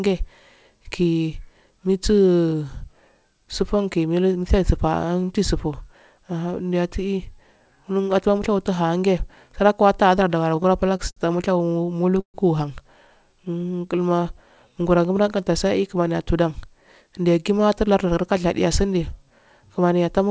anye gi mutti sutin gi millumi te sufuan jisufo yati yimlun mushawo tahan ge muta hange surath mushawoi muluguwuhan ngulma ngura gu mulafanta sayi kurmani yato dannai yaggi ma atum lardu hurun shadiya sun di kumani ya